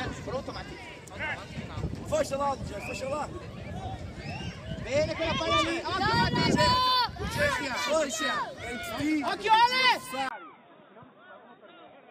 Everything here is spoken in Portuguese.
Pronto, Matias! Fecha lá, Matias! Fecha lá! Vem, naquela para ali! Dá, Dá! Fecha! Fecha! Aqui, olha!